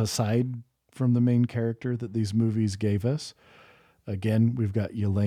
aside from the main character that these movies gave us. Again, we've got Yelena